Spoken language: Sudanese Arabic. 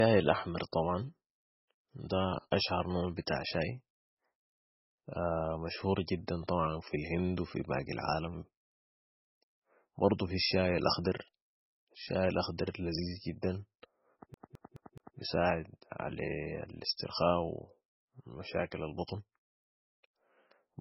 الاحمر طبعا ده اشهر نوع بتاع شاي مشهور جدا طبعاً في الهند و في باقي العالم برضو في الشاي الاخضر و الشاي الاخضر لزيز جدا بيساعد علي الاسترخاء و مشاكل البطن